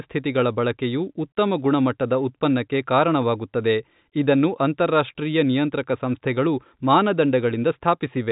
ಪರಿಸ್ಥಿತಿಗಳ ಬಳಕೆಯು ಉತ್ತಮ ಗುಣಮಟ್ಟದ ಉತ್ಪನ್ನಕ್ಕೆ ಕಾರಣವಾಗುತ್ತದೆ ಇದನ್ನು ಅಂತರರಾಷ್ಟ್ರೀಯ ನಿಯಂತ್ರಕ ಸಂಸ್ಥೆಗಳು ಮಾನದಂಡಗಳಿಂದ ಸ್ಥಾಪಿಸಿವೆ.